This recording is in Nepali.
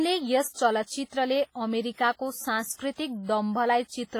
उनले यस चलचित्रले अमेरिकाको सांस्कृतिक दम्भलाई